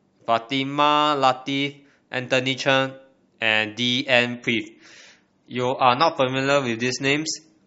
Fatimah Lateef Anthony Chen and D N Pritt you are not familiar with these names